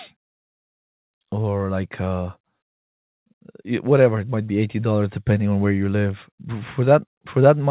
or like a uh, whatever it might be eighty dollars depending on where you live. For that for that